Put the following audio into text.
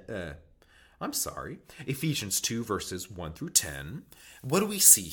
Uh, I'm sorry, Ephesians 2, verses 1 through 10. What do we see